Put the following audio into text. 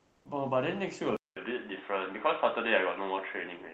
no but then next year there will be a bit different because Saturday I have no more training already